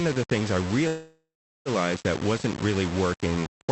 of the things I realized that wasn't really working quite